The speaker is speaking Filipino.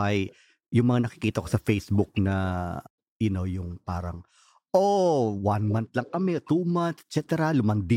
why yung mga nakikita ko sa Facebook na, you know, yung parang, oh, one month lang kami, two months, etc. Lumandi